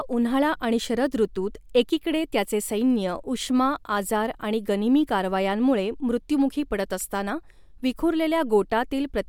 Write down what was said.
उन्हाळा आणि शरद ऋतूत, एकीकडे त्याचे सैन्य उष्मा, आजार आणि गनिमी कारवायांमुळे मृत्युमुखी पडत असताना, विखुरलेल्या गोटांतील